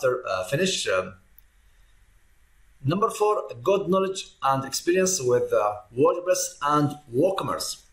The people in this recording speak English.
after uh, finish. Um, number four, good knowledge and experience with uh, WordPress and WooCommerce.